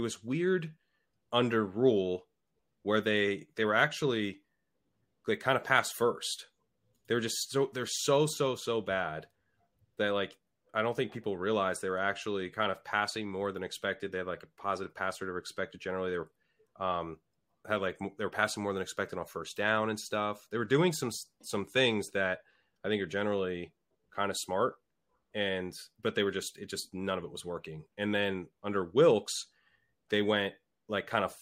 was weird under Rhule where they they were actually they kind of passed first. They were just so they're so so so bad that like I don't think people realized they were actually kind of passing more than expected. They had like a positive pass rate of expected. Generally, they were um, had like they were passing more than expected on first down and stuff. They were doing some some things that I think are generally kind of smart and but they were just it just none of it was working. And then under Wilkes, they went like kind of